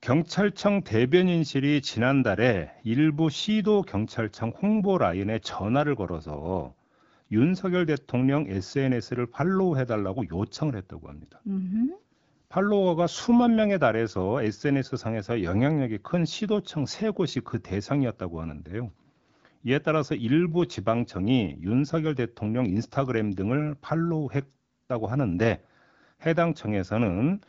경찰청 대변인실이 지난달에 일부 시도 경찰청 홍보 라인에 전화를 걸어서 윤석열 대통령 SNS를 팔로우해달라고 요청을 했다고 합니다. 음흠. 팔로워가 수만 명에 달해서 SNS 상에서 영향력이 큰 시도청 세 곳이 그 대상이었다고 하는데요. 이에 따라서 일부 지방청이 윤석열 대통령 인스타그램 등을 팔로우했다고 하는데 해당 청에서는